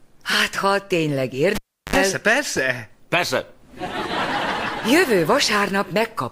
Hát, ha tényleg érdekel... Persze, persze. Persze. Jövő vasárnap megkapom